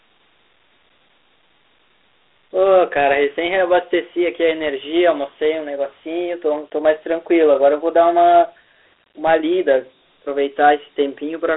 Ô, cara, recém reabasteci aqui a energia, almocei um negocinho, tô, tô mais tranquilo. Agora eu vou dar uma, uma lida, aproveitar esse tempinho para